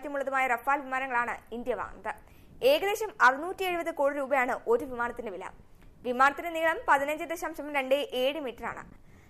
പൈലറ്റുമുള്ളതുമായ Rafale വിമാനങ്ങളാണ് India വാങ്ങുന്നത് ഏകദേശം അറുന്നൂറ്റി എഴുപത് കോടി രൂപയാണ് ഒരു വിമാനത്തിന്റെ വില വിമാനത്തിന്റെ നീളം പതിനഞ്ച് ദശാംശം രണ്ട് ഏഴ് മീറ്ററാണ്